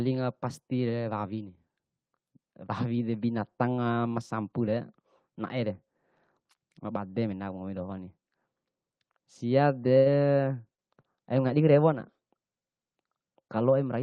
pastire wawi, wawire bitang nga masampure naere, mabade menaku nggomi dohoni. Siade aim ngadiku rewona, kalo aim rai